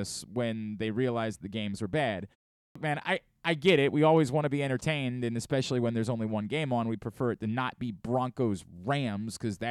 when they realized the games were bad? Look, man, I, I get it. We always want to be entertained, and especially when there's only one game on, we prefer it to not be Broncos Rams because